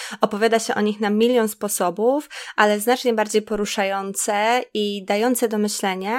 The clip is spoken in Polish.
opowiada się o nich na milion sposobów, ale znacznie bardziej poruszające i dające do myślenia